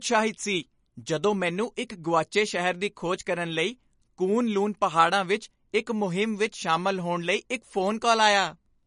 ਉਤਸ਼ਾਹਿਤ ਸੀ ਜਦੋਂ ਮੈਨੂੰ ਇੱਕ ਗੁਆਚੇ ਸ਼ਹਿਰ ਦੀ ਖੋਜ ਕਰਨ ਲਈ ਕੁਨ ਲੂਨ ਪਹਾੜਾਂ ਵਿੱਚ ਇੱਕ ਮੁਹਿੰਮ ਵਿੱਚ ਸ਼ਾਮਲ ਹੋਣ ਲਈ ਇੱਕ ਫ਼ੋਨ ਕਾਲ ਆਇਆ